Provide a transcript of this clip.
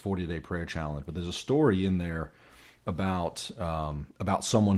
40 day prayer challenge. But there's a story in there about um, about someone